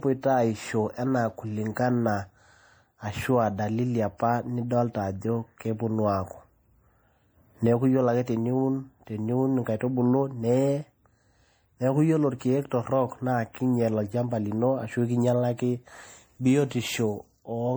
epoito aishonanaa kuling'ana ashua dalili apa ajo kepuonu aaku. Neaku iyiolo ake teniun inkaitubulu nee. Neaku ore ilkeek torok, naa keinyal olchamba lino ashu kinyelaki biotisho oo